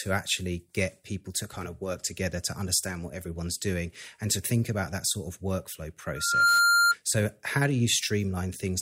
to actually get people to kind of work together to understand what everyone's doing and to think about that sort of workflow process. So, how do you streamline things